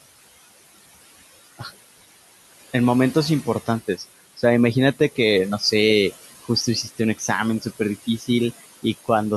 En momentos importantes. O sea, imagínate que, no sé, justo hiciste un examen súper difícil y cuando